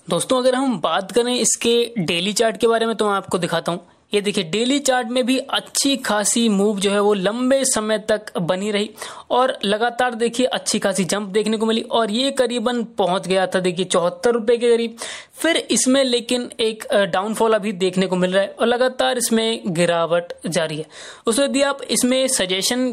दोस्तों अगर हम बात करें इसके डेली चार्ट के बारे में तो मैं आपको दिखाता हूँ ये देखिए डेली चार्ट में भी अच्छी खासी मूव जो है वो लंबे समय तक बनी रही और लगातार देखिए अच्छी खासी जंप देखने को मिली और ये करीबन पहुंच गया था देखिए चौहत्तर रुपये के करीब फिर इसमें लेकिन एक डाउनफॉल अभी देखने को मिल रहा है और लगातार इसमें गिरावट जारी है उसमें यदि आप इसमें सजेशन